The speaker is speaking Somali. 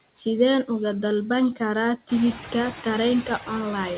Sideen uga dalban karaa tigidhka tareenka onlayn?